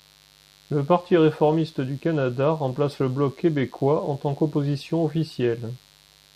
Le Parti réformiste du Canada remplace le Bloc québécois en tant qu'Opposition officielle.